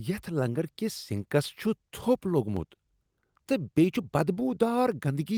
یتھ لنگر كِس سِنکس چُھ تھوٚپ لوگمُت تہٕ بییِہ چُھ بدبوٗدار گندگی